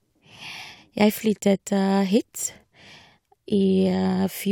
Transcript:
Jeg flyttet hit i fjor.